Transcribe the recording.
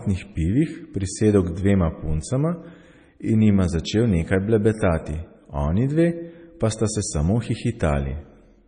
pivih prisedel k dvema puncama in jima začel nekaj blebetati, onidve pa sta se samo hihitali.